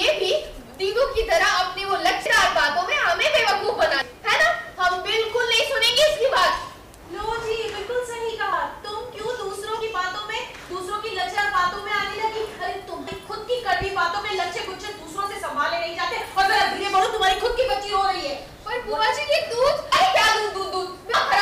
दीदू की तरह अपनी वो लच्छेदार बातों में हमें बेवकूफ बना है ना हम बिल्कुल नहीं सुनेंगे इसकी बात लो जी बिल्कुल सही कहा तुम क्यों दूसरों की बातों में दूसरों की लच्छेदार बातों में आने लगी अरे तुम्हारी खुद की कड़वी बातों में लच्छे गुच्छे दूसरों से संभाले नहीं जाते और जरा धीरे बढ़ो तुम्हारी खुद की बच्ची रो रही है पर बुआ जी ये दूध अरे क्या दूध दूध दूध दिमाग